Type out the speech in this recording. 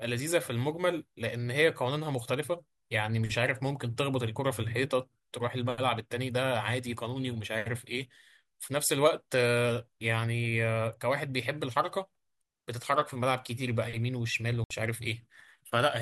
لذيذة في المجمل لأن هي قوانينها مختلفة يعني مش عارف ممكن تخبط الكرة في الحيطة تروح الملعب التاني ده عادي قانوني ومش عارف إيه في نفس الوقت آه، يعني آه، كواحد بيحب الحركة بتتحرك في الملعب كتير بقى يمين وشمال ومش عارف إيه فلا